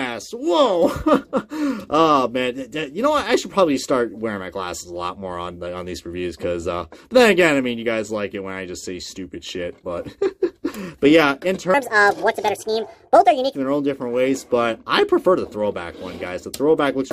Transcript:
Whoa. oh man, you know what? I should probably start wearing my glasses a lot more on the, on these reviews because uh, then again, I mean, you guys like it when I just say stupid shit, but but yeah, in terms of what's a better scheme. Both are unique in their own different ways, but I prefer the throwback one, guys. The throwback looks